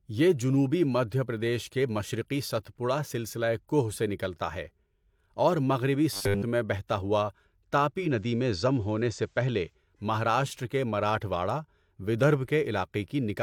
یہ جنوبی مدھیہ پردیش کے مشرقی ستپوڑا سلسلہ کوہ سے نکلتا ہے، اور مغربی سمت میں بہتا ہوا، تاپی ندی میں ضم ہونے سے پہلے مہاراشٹر کے مراٹھواڑہ، ودربھ کے علاقے کی